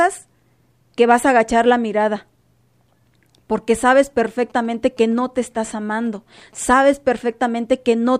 que vas a agachar la mirada, porque sabes perfectamente que no te estás amando, sabes perfectamente que no